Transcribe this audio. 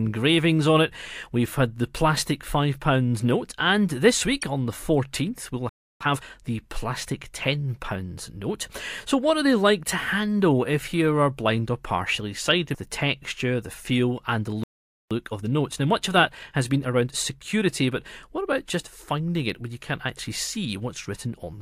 engravings on it. We've had the plastic £5 note, and this week on the 14th, we'll have the plastic £10 note. So, what are they like to handle if you are blind or partially sighted? The texture, the feel, and the look of the notes. Now, much of that has been around security, but what about just finding it when you can't actually see what's written on?